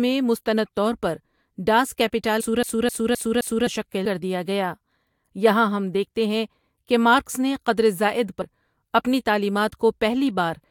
میں مستند طور پر ڈاس کیپیٹال صورت متشکل کر دیا گیا یہاں ہم دیکھتے ہیں کہ مارکس نے قدر زائد پر اپنی تعلیمات کو پہلی بار